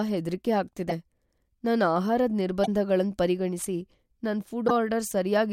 ಹೆದ್ರಿಕೆ ಆಗ್ತಿದೆ. ನನ್ ಆಹಾರದ್ ನಿರ್ಬಂಧಗಳನ್ ಪರಿಗಣಿಸಿ, ನನ್ ಫುಡ್ ಆರ್ಡರ್ ಸರ್ಯಾಗ್